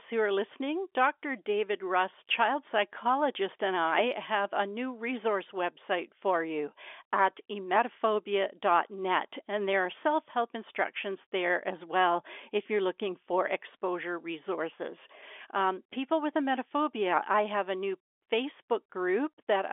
who are listening, Dr. David Russ, child psychologist, and I have a new resource website for you at emetophobia.net. And there are self help instructions there as well if you're looking for exposure resources. Um, people with emetophobia, I have a new Facebook group that